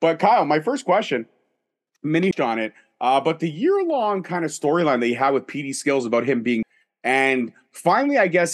But Kyle, my first question, mini on it, uh, but the year long kind of storyline that you had with PD Skills about him being and finally, I guess